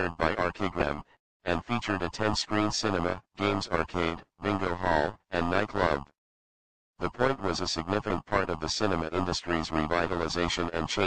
by Archigram, and featured a 10-screen cinema, games arcade, bingo hall, and nightclub. The point was a significant part of the cinema industry's revitalization and